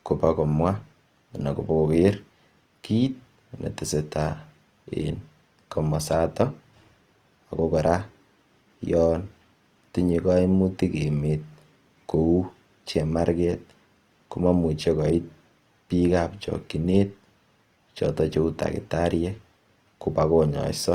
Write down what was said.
koba koker anan kobakomwa kit ne tesetai en komasato ago kora yon tinye kaimutik emet kou chemarget ko maimuchi komwa koit bikap chokyinet kou takitariek koba konyoiso